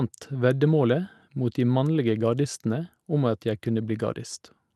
vant veddemålet mot de mannlige gardistene om at jeg kunne bli gardist.